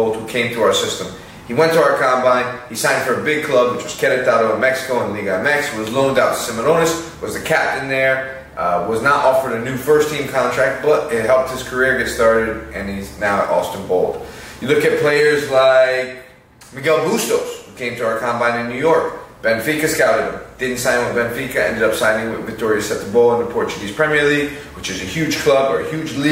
Bold, who came to our system. He went to our combine, he signed for a big club, which was Querétaro in Mexico in Liga MX, was loaned out to Cimarrones, was the captain there, uh, was not offered a new first team contract, but it helped his career get started, and he's now at Austin Bold. You look at players like Miguel Bustos, who came to our combine in New York. Benfica scouted him, didn't sign with Benfica, ended up signing with Vitória Setúbal in the Portuguese Premier League, which is a huge club or a huge